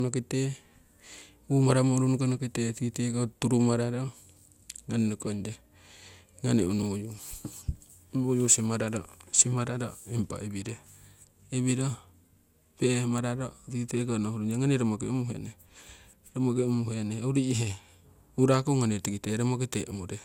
umaramo unukono kite tiko turumararo ngoni nokongye ngoni unuyu. Unuyu simararo impa iwire iwiro peh mararo tiki teko nohu rungye ngoni romoki umuhene, romoki umuhene uri'he uraku ngoni tiki te romokite umure